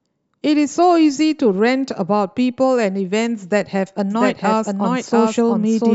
it is so easy to rant about people and events that have annoyed us on social media